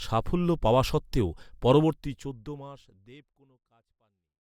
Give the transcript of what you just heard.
সাফল্য পাওয়া সত্ত্বেও, পরবর্তী চোদ্দ মাস দেব কোন কাজ পাননি।